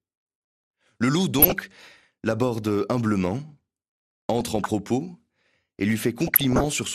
Le loup, donc, l'aborde humblement, entre en propos, et lui fait compliment sur